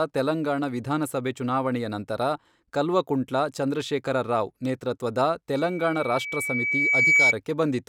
ತೆಲಂಗಾಣ ವಿಧಾನಸಭೆ ಚುನಾವಣೆಯ ನಂತರ, ಕಲ್ವಕುಂಟ್ಲ ಚಂದ್ರಶೇಖರ ರಾವ್ ನೇತೃತ್ವದ ತೆಲಂಗಾಣ ರಾಷ್ಟ್ರ ಸಮಿತಿ ಅಧಿಕಾರಕ್ಕೆ ಬಂದಿತು.